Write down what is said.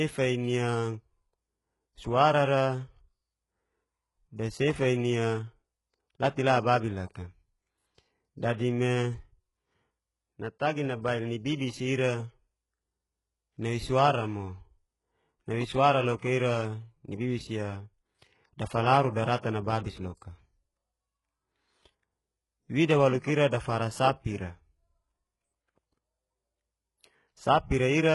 dasefa'i ni'a suara'ra, dasefa'i ni'a latela ababi laka. Dadi me naagi nabail ni bibi si ira nawei sura mo, nawei sura loka ira ni bibi si'a dafalaru daratan ababis loka, wida waluk ira dafara sapisa. Sapi'ra ira.